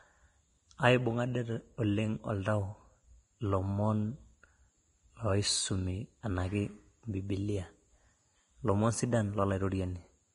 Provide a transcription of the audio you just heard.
Aibung'a deet oleng oltau lomon oisumi anaake bibilia, lomon sidan lo olaitoriani,